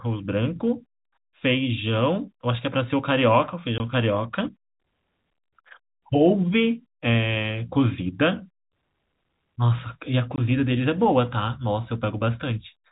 arroz branco, feijão, eu acho que é para ser o carioca, o feijão carioca, couve é, cozida, nossa, e a cozida deles é boa, tá? Nossa, eu pego bastante.